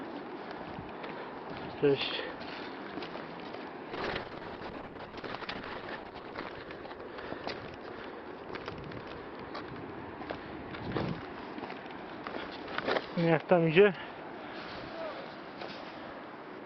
Cześć. Jak tam idzie?